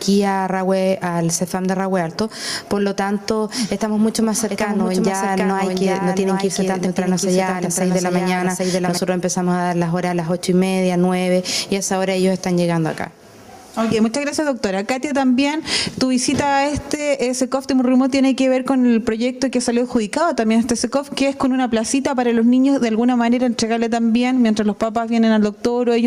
aquí a Rahue, al CEFAM de Rahuerto, por lo tanto estamos mucho más cercanos, ya no hay que, no tienen que irse tan temprano hacia allá, a las 6 de la mañana, nosotros empezamos a dar las horas a las ocho y media, 9, y a esa hora ellos están llegando acá muchas gracias doctora. Katia, también tu visita a este SECOF de Murrimo tiene que ver con el proyecto que salió adjudicado también a este SECOF, que es con una placita para los niños, de alguna manera entregarle también, mientras los papás vienen al doctor o ellos